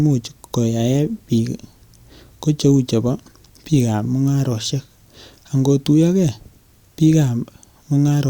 cheimuch koyaen bik ko cheu chebo bikab mungaroshek, angotuyokee bikab mungaroshek